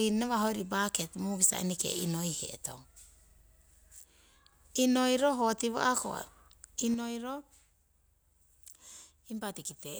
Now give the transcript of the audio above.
nawah hoiri bucket mukisa'h inoihetong, inoiro